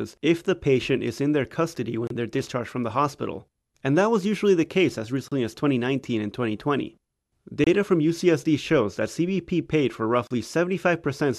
if the patient is in their custody when they're discharged from the hospital, and that was usually the case as recently as 2019 and 2020. Data from UCSD shows that CBP paid for roughly 75%